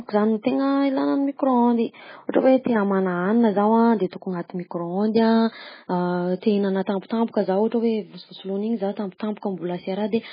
monko zany no tegna ilana ny micro-ondes, ohatra hoe te hamana hanina zaho a de ataoko agnaty micro-ondes a, te hihinana tampotampoka zaho ohatra hoe vosovosoloina igny za tampotampoka mbola sy araha de